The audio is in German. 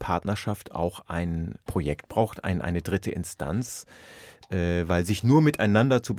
Partnerschaft auch ein Projekt braucht, ein, eine dritte Instanz, äh, weil sich nur miteinander zu